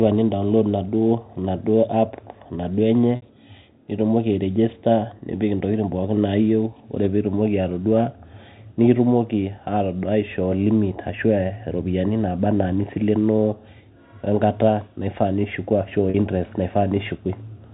enidaolood enaduo AP Ina duo enye nitumoki airejisa nipik entokitin' pooki nayiu ore pee itumoki atodua nimitumoki aitodua aishoo limit ashu aishoo iropiyiani naaba enaa enisilenoo wengata nisileno wengata Nishuk ashu einterest naifaa nishumie.